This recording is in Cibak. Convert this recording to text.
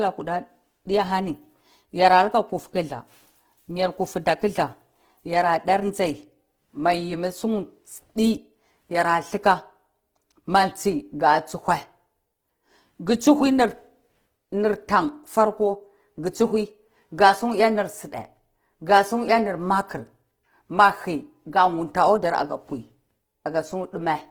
guda dihani yaramara kufi kuthla, mayar kufinta kuthla ma dar sai ma yimi do yara thluka ma tsi ya thluwa ku shui nir tank forko ku suhui nir side, kasia nir makur ma hi ka kunda auda ka puhi kagasukyi dume,